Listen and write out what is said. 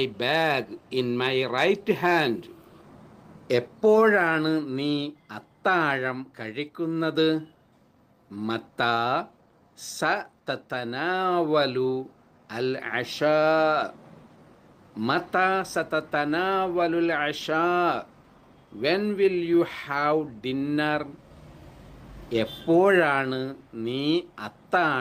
bag in my right hand എപ്പോഴാണ് നീ അത്താഴം കഴിക്കുന്നത് മത്ത സ തനാവലു العشاء متى ستتناول العشاء when will you have dinner എപ്പോഴാണ് നീ അത്താഴം